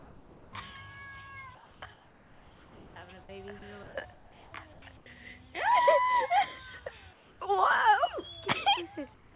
he's having a baby. He's really. Whoa! Get